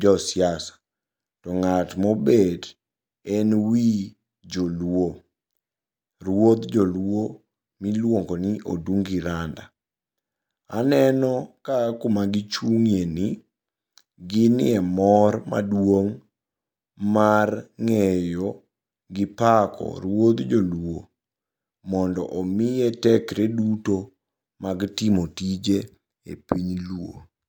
josiasa to ng'at mobet en wi joluo. Ruoth joluo miluongoni Odungi Randa. Aneno ka kuma gichung'ieni ginie mor maduong' mar ng'eyo gi pako ruoth joluo mondo omiye tekre duto mag timo tije e piny luo.